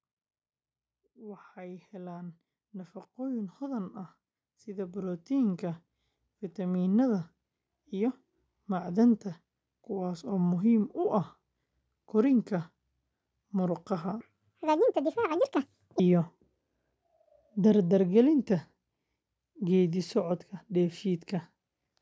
waxay helaan nafaqooyin hodan ah sida borotiinka, fitamiinada, iyo macdanta, kuwaas oo muhiim u ah korriinka murqaha, hagaajinta difaaca jidhka, iyo dardar gelinta geeddi-socodka dheefshiidka.